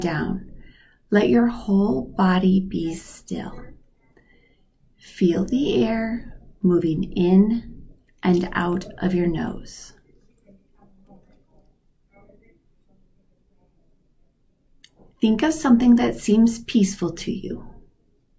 down. Let your whole body be still. Feel the air moving in and out of your nose. Think of something that seems peaceful to you.